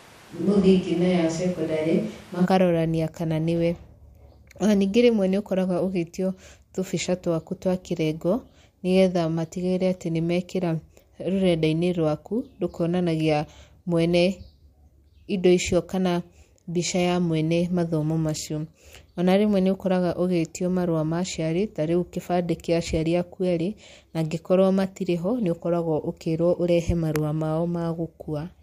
mũthingi na ya cekondarĩ, makarorania kana nĩwe. Ona ningĩ rĩmwe nĩ ũkoraga ũgĩtio tũmbica twaku twa kĩrengo, nĩgetha matigĩrĩre atĩ nĩ mekĩra rũrenda-inĩ rwaku, rũkonanagia mwene indo icio kana mbica ya mwene mathomo macio. Ona rĩmwe nĩ ũkoraga ũgĩtio marũa ma aciari, ta rĩu kĩbandĩ kĩa aciari aaku eerĩ, na angĩkorwo matirĩ ho , nĩ ũkoragwo ũkĩrwo ũrehe marũa mao ma gũkua.